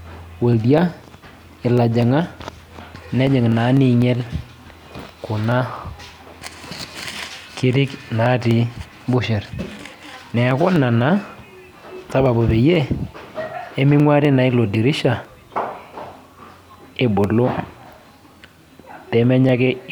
oldia, ilajang'a, nejing' naa neinyal kuna kirik natii busher. Neeku ina naa, sababu peyie, peming'uari naa ilo dirisha, ebolo pemenya ake